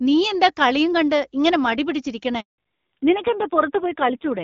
നീയെന്താ കളിയും കണ്ട് ഇങ്ങനെ മടി പിടിച്ചിരിക്കണെ ? നിനക്ക് എന്ത പുറത്ത് പോയി കളിച്ചൂടെ